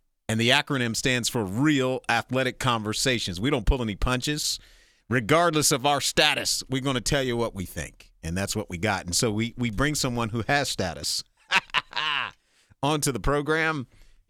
And the acronym stands for Real Athletic Conversations. We don't pull any punches. Regardless of our status, we're going to tell you what we think. And that's what we got. And so we, we bring someone who has status onto the program.